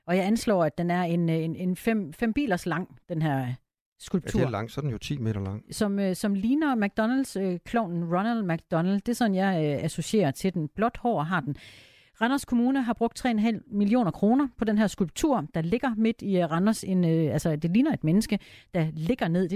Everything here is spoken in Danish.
og jeg anslår, at den er en, øh, en, en fem, fem bilers lang, den her skulptur. Ja, det er lang, så er den jo 10 meter lang. Som, øh, som ligner McDonald's øh, klonen Ronald McDonald. Det er sådan, jeg øh, associerer til den. Blåt hår har den. Randers Kommune har brugt 3,5 millioner kroner på den her skulptur, der ligger midt i øh, Randers. En, øh, altså, det ligner et menneske, der ligger ned. Det